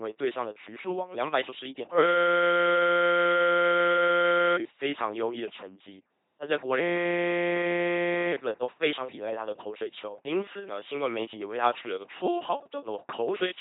为队上的局数王，两百九十一点二率，非常优异的成绩。那在国联i c k l e r 都非常依赖他的口水球，因此呢，新闻媒体也为他取了个绰号，叫做“口水